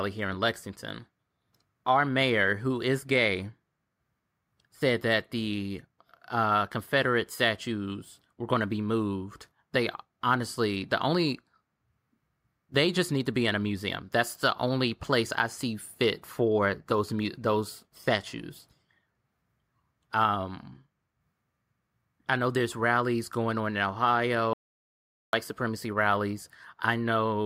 here in Lexington. Our mayor, who is gay, said that the uh, Confederate statues were going to be moved. They honestly, the only, they just need to be in a museum. That's the only place I see fit for those mu- those statues. Um, I know there's rallies going on in Ohio white supremacy rallies. I know